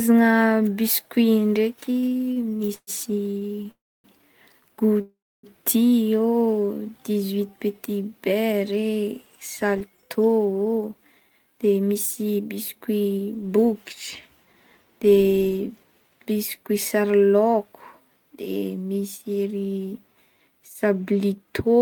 Karazagna biscuit ndraiky misy gouty o, dix huite petibeure e, salto o, de misy biscuit bokotra, de biscuit sary loko, de misy ry sablito.